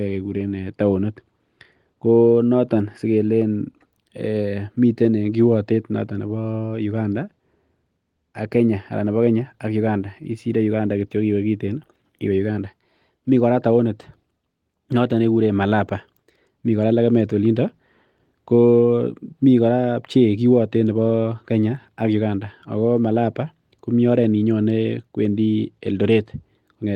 kekuren taonit, ko noton sikeeleen miten en kiwatet noton neboo Uganda ih ak Kenya anan nebo Kenya ak Uganda. Kisire Uganda kityo akiwe kiten ih akiwe Uganda. Mi kora taonit nekikuren malaba, miten kora bchee en kiwatet nebo Kenya ak malaba, nyone en oret nimbo Eldoret,